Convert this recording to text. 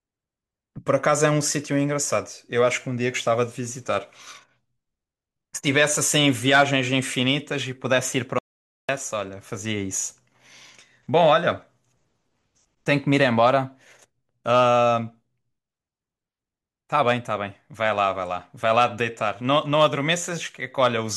Por acaso é um sítio engraçado. Eu acho que um dia gostava de visitar. Se tivesse assim viagens infinitas e pudesse ir para quisesse, olha, fazia isso. Bom, olha, tenho que me ir embora. Ah, tá bem, tá bem. Vai lá, vai lá. Vai lá deitar. Não, não adormeças que, olha, o